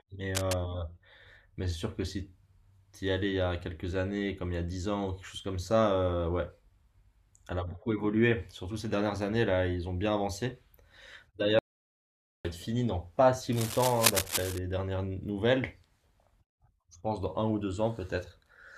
Mais euh, mais c'est sûr que si t'y allais il y a quelques années, comme il y a 10 ans ou quelque chose comme ça, euh, ouais, elle a beaucoup évolué. Surtout ces dernières années là, ils ont bien avancé. D'ailleurs, être fini dans pas si longtemps, hein, d'après les dernières nouvelles. Je pense dans un ou deux ans peut-être.